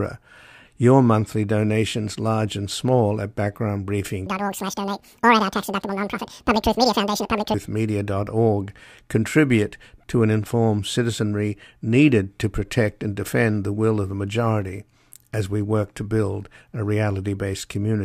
Your monthly donations, large and small, at backgroundbriefing.org slash donate or at our tax deductible nonprofit Public Truth Media Foundation at publictruthmedia.org contribute to an informed citizenry needed to protect and defend the will of the majority as we work to build a reality based community